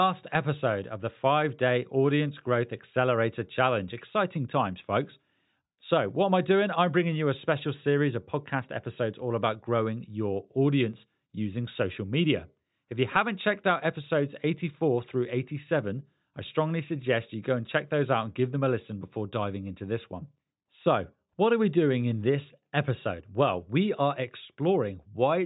last episode of the five day Audience Growth Accelerator Challenge. Exciting times, folks. So, what am I doing? I'm bringing you a special series of podcast episodes all about growing your audience using social media. If you haven't checked out episodes 84 through 87, I strongly suggest you go and check those out and give them a listen before diving into this one. So, what are we doing in this episode? Well, we are exploring why